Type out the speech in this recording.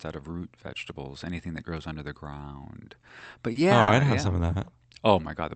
out of root vegetables, anything that grows under the ground. But yeah. Oh, I'd have yeah. some of that. Oh my God, the